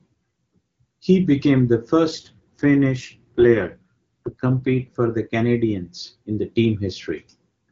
He became the first Finnish player to compete for the Canadiens in team history.